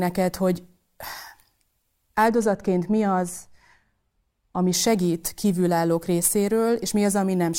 neked, hogy áldozatként mi az, ami segít kívülállók részéről, és mi az, ami nem